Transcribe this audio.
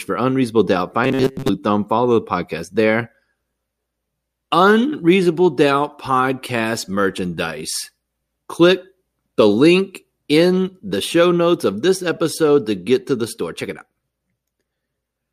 for Unreasonable Doubt. Find it, hit the blue thumb, follow the podcast there. Unreasonable Doubt podcast merchandise. Click the link in the show notes of this episode to get to the store. Check it out.